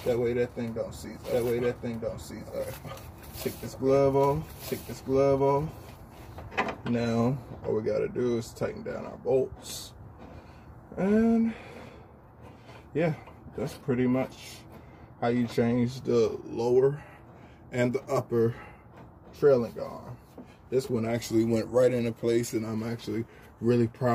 That way that thing don't seize up. Okay, take this glove off. Now, all we gotta do is tighten down our bolts. And yeah, that's pretty much how you change the lower and the upper trailing arm. This one actually went right into place and I'm actually really proud